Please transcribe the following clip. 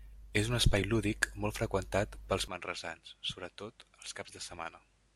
És un espai lúdic molt freqüentat pels manresans, sobretot els caps de setmana.